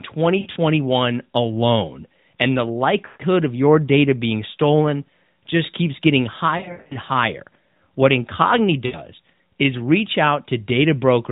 2021 alone. And the likelihood of your data being stolen just keeps getting higher and higher. What Incogni does is reach out to data brokers